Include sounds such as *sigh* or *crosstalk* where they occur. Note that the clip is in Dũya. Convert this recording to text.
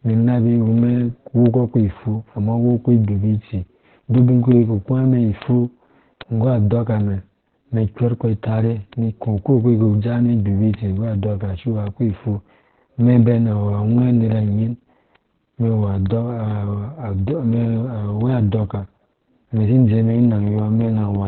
umɛn inabi iwumen uwu kuifu ama uwu ku igbubitsi duk ubinkuki ku ukuwa mɛn ifu nggu aɔkamɛn umɛn ikwerkɔ itare ni iku ukurki ku udzaa umen igbu bitsinggu adɔka si wea k. ifu umen be na en wu angwe unera nying umen iwu adɔka *hesitation* awe adɔka umen si idzemen ni inang yɔɔ, umen na iwu